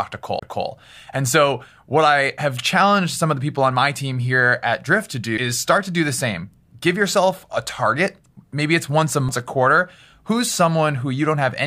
to Cole. And so, what I have challenged some of the people on my team here at Drift to do is start to do the same. Give yourself a target. Maybe it's once a once a quarter. Who's someone who you don't have any